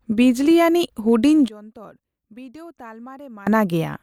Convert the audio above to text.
ᱵᱤᱡᱽᱞᱤᱟᱹᱱᱤᱡᱽ ᱦᱩᱰᱤᱧ ᱡᱚᱱᱛᱚᱨ ᱵᱤᱰᱟᱹᱣ ᱛᱟᱞᱢᱟ ᱨᱮ ᱢᱟᱱᱟ ᱜᱮᱭᱟ ᱾